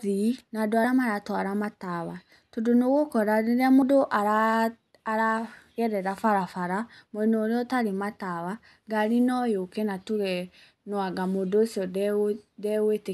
athii na andũ arĩa maratwara matawa, tondũ nĩ ũgũkora rĩrĩa mũndũ aragerera barabara mwena ũrĩa ũtarĩ matawa, ngari no yũke na tuge no anga mũndũ ũcio